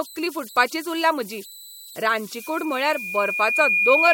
तकली फुटपाचीच उरल्या म्हजी. रांदचीकूड म्हळ्यार बर्फाचो दोंगर